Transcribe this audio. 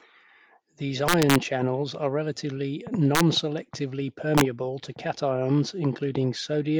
These ion channels are relatively non-selectively permeable to cations, including sodium,